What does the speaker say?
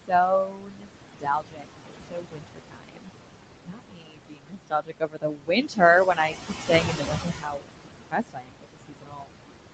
so nostalgic and so wintertime not me being nostalgic over the winter when I keep saying in the winter how depressed I am with the seasonal